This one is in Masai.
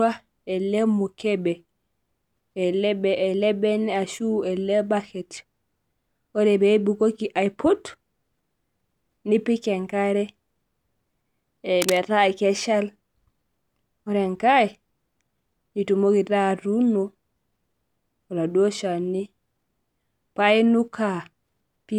ele mukebe. Ore pee ibukoki aiput nipik enkare metaa keshal ,ore enkae nitumoki atuuno oladuo shani paa inukaa pi